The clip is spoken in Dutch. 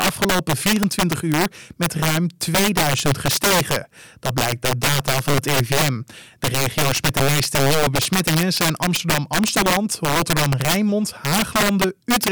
afgelopen 24 uur met ruim 2000 gestegen. Dat blijkt uit data van het RIVM. De regio's met de meeste nieuwe besmettingen zijn Amsterdam-Amstelland, Rotterdam-Rijnmond, Haaglanden, Utrecht,